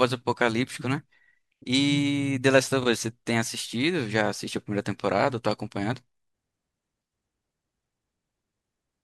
pós-apocalíptico, né? E The Last of Us, você tem assistido? Já assistiu a primeira temporada? Tô acompanhando?